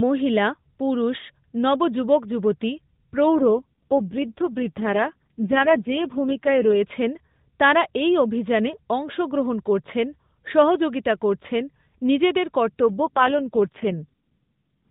মহিলা, পুরুষ, নব যুবক যুবতী, প্রৌঢ় ও বৃদ্ধ বৃদ্ধারা, যাঁরা যে ভূমিকায় রয়েছেন, তাঁরা এই অভিযানে অংশগ্রহণ করছেন, সহযোগিতা করছেন, নিজেদের কর্তব্য পালন করছেন।